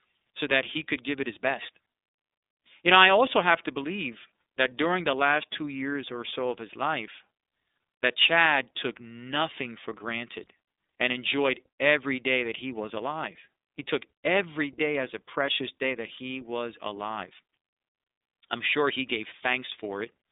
so that he could give it his best. You know, I also have to believe that during the last two years or so of his life, that Chad took nothing for granted and enjoyed every day that he was alive. He took every day as a precious day that he was alive. I'm sure he gave thanks for it.